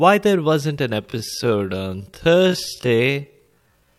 why there wasn't an episode on Thursday,